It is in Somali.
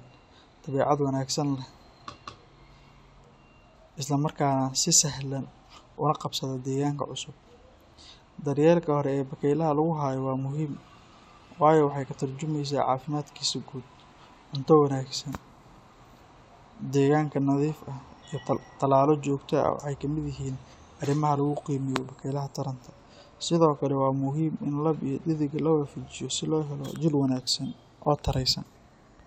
dabeecad wanaagsan leh, isla markaana si sahlan ula qabsada deegaanka cusub. Daryeelka hore ee bakaylaha lagu hayo waa muhiim, waayo waxay ka tarjumaysaa caafimaadkiisa guud. Cunto wanaagsan, deegaanka nadiif ah, iyo tallaallo joogto ah waxay ka mid yihiin arrimaha lagu qiimeeyo bakaylaha taranta. Sidoo kale, waa muhiim in lab iyo dhedig la is waafajiyo si loo helo jiil wanaagsan oo tayeysan.